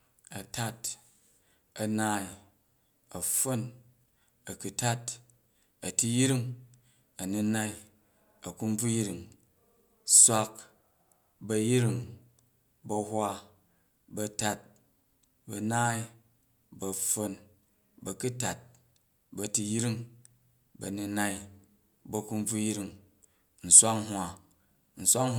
a̱tat, a̱naai, a̱pffon, akutat, a̱tuyring, a̱nunai, a̱kun buruyring, swak, bu̱ ayring, bu̱ a̱hwa, bu̱ a̱tat, bu̱ a̱naai, bu̱ apffon, ba̱ a̱kulat, bu̱ a̱tuyung, bu̱ a̱nunai, bu̱ a̱kunbvuying, nswak nhwa, nswak